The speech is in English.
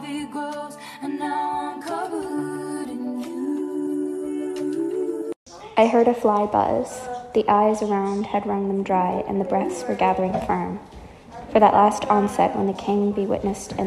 grows, and now I'm covered I heard a fly buzz. The eyes around had wrung them dry, and the breaths were gathering firm. For that last onset when the king be witnessed in